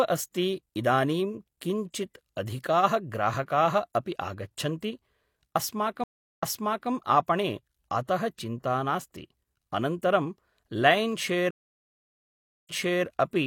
अस्ति इदानीं किञ्चित् अधिकाः ग्राहकाः अपि आगच्छन्ति अस्माकम् आपणे अतः चिन्ता नास्ति अनन्तरं लैन् शेर् अपि